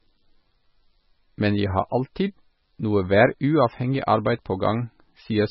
Men jeg har alltid noe væruavhengig arbeid på gang, sier